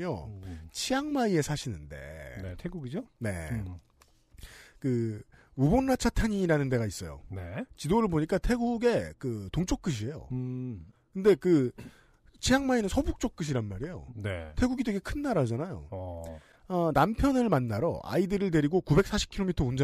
음. 치앙마이에 사시는데. 네, 태국이죠? 네. 음. 그, 우본라차탄이라는 데가 있어요. 네. 지도를 보니까 태국의 그 동쪽 끝이에요. 음. 근데 그 치앙마이는 서북쪽 끝이란 말이에요. 네. 태국이 되게 큰 나라잖아요. 어. 어, 남편을 만나러 아이들을 데리고 940km